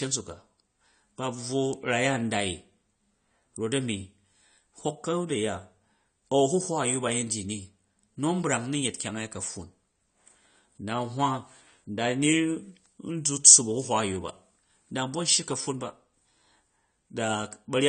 nzuk a, ba bvwo rai a ndai i hok gaat a̱ya an a̱huhwa a̱yyu ba yi ndyi ni nu̱ a̱n brang u̱ nun yet kyang a̱ nyet ni ka̱pffun, n na hwa nda ni yin dyuk, tsuup a̱huwawa a̱yya ba da nbvon shyi ka̱pffun bai da ba̱ryat